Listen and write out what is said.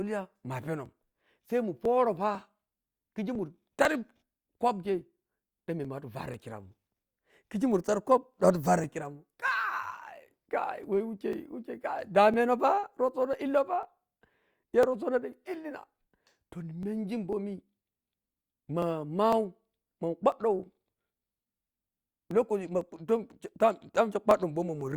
zolaya ma penom, sai mu poro pa kiji mu taɗi cup kei ɗan memme watu var ti kiramun kizi mu tadi cup ɗan watu yar ti kiramun kai kai who wikei kkai dameno fa rossono i llou pa ya rossono ɗan illina toh ni mengi bomi ma mau, ma kwaɗɗou lokaci amken kwaɗɗou momi mamu